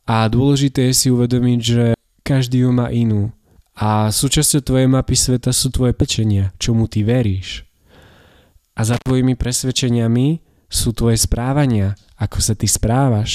a dôležité je si uvedomiť, že každý ju má inú. A súčasťou tvojej mapy sveta sú tvoje presvedčenia, čomu ty veríš. A za tvojimi presvedčeniami sú tvoje správania, ako sa ty správaš,